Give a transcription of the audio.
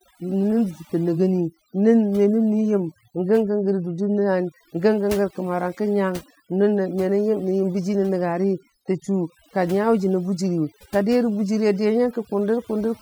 nənə durtətə nəgənni, nəm mə nən nui yəm gəgərə dur də nyan, ngə gəgərə kəma rang kə nyank, nən menə nənyambə ji nən nəngari tə chʊ ka nyawʊ nənə bujəriyʊ, ka dəyə rə bujəri a dəyə nyankə kʊndʊr kʊndʊr